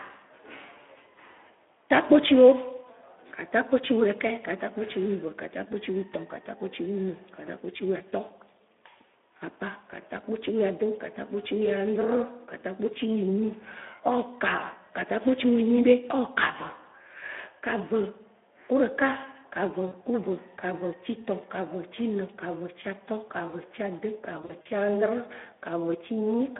takpo tsi wó, katakpo tsiwo ɖeke,, katakpo tsi wo ve, katakpo tsi wo tɔ, katakpo tsi wo ne, katakpo tsi woatõ, ata- katakpo tsi woadẽ, katakpo tsi woãdrẽ, katakpo tsi wo nyi, ɔka, katakpo tsi wo nyiɖe, ɔka ve, kave ku ɖeka, kave ku ve, kave tsi tɔ, kave tsi ne, kave tsi atõ, tsi adẽ, kave tsi ãdrẽ, kave tsi nyi,